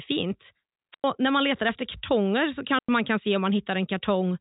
jättefint. Och När man letar efter kartonger så kanske man kan se om man hittar en kartong